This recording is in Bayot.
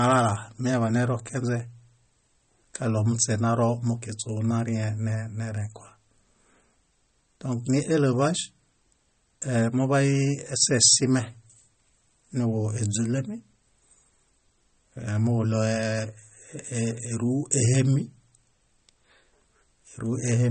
tonalala eñadianerokenźe kaɭo muśenaromukiśu narĩenerẽkua. Dõk níelevaĵ, muḃay eśesime níġuźulami muġuɭoe éruehemi, éruehemi